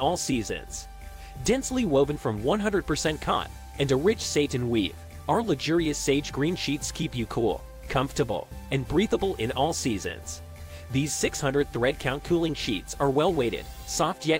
all seasons. Densely woven from 100% cotton and a rich satin weave, our luxurious sage green sheets keep you cool, comfortable, and breathable in all seasons. These 600 thread count cooling sheets are well weighted, soft yet